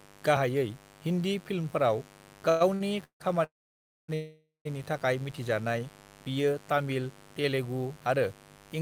"गाहायै हिन्दी फिल्मफोराव गावनि खामानिनि थाखाय मिथिजानाय, बियो तामिल, तेलुगु आरो